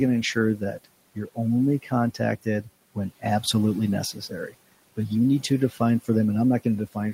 going to ensure that you're only contacted when absolutely necessary. But you need to define for them, and I'm not going to define